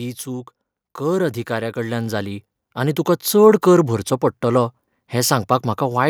ती चूक कर अधिकार्याकडल्यान जाली आनी तुका चड कर भरचो पडटलो हें सांगपाक म्हाका